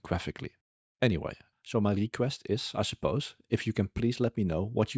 graphically. Anyway, so my request is, I suppose, if you can please let me know what you